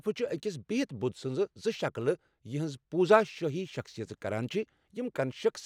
چھِ أکِس بِہِتھ بُدھ سٕنٛزٕ زٕ شکلہٕ یِہٕنٛز پوٗزا شٲہی شخصیژٕ کران چھِ، یِم کنشک